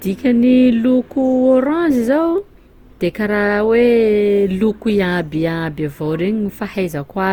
dikan'ny loko ôranzy zao de karaha hoe loko iabiaby avao regny fahaizako